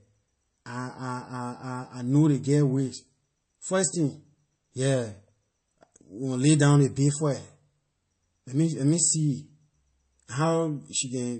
i- i- I know ley girl ways first tin yeah we mon ley down on ley bed first let me see how she can